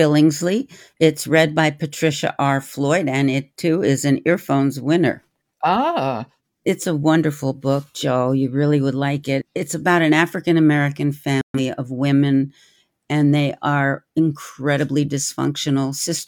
Billingsley. It's read by Patricia R. Floyd, and it too is an earphones winner. Ah. It's a wonderful book, Jo. You really would like it. It's about an African American family of women and they are incredibly dysfunctional sisters